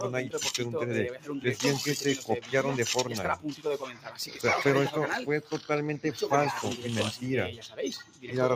Fortnite decían eh, que se copiaron de Fortnite. Pero esto fue totalmente falso y mentira. Y la